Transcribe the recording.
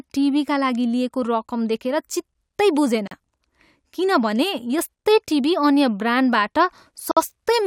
टिभीका लागि लिएको रकम देखेर चित्तै बुझेन किनभने यस्तै टिभी अन्य ब्रान्डबाट सस्तै